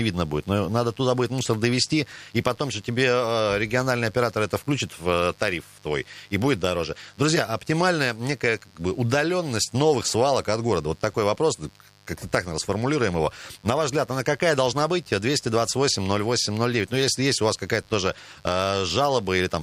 видно будет, но надо туда будет мусор довести, и потом же тебе а, региональный оператор это включит в э, тариф твой и будет дороже. Друзья, оптимальная некая как бы, удаленность новых свалок от города. Вот такой вопрос. Как-то так, наверное, сформулируем его. На ваш взгляд, она какая должна быть? 228-08-09. Ну, если есть у вас какая-то тоже э, жалоба или там